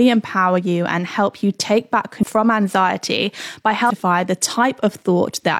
empower you and help you take back from anxiety by helping identify the type of thought that